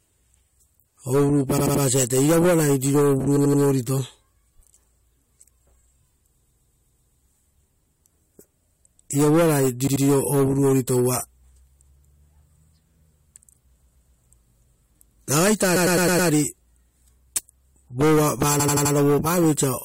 varatai-iava, iravua ragai riro uuko purato, uva ragaita ari vova va rovopavoi oisio oisia